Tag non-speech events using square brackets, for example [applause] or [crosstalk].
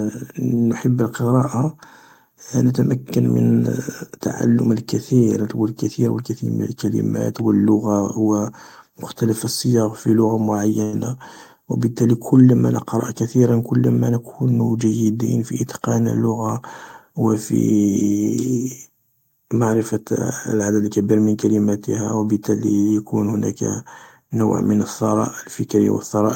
[hesitation] نحب القراءة، نتمكن من [hesitation] تعلم الكثير والكثير و الكثير من الكلمات و اللغة و مختلف الصيغ في لغة معينة و بالتالي كلما نقرئ كثيرا كلما نكون جيدين في اتقان اللغة و في [hesitation] معرفة العدد الكبير من كلماتها وبالتالي يكون هناك نوع من الثراء الفكري و الثراء